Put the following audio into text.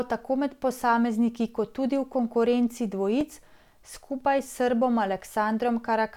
tako med posamezniki kot tudi v konkurenci dvojic skupaj s Srbom Aleksandrom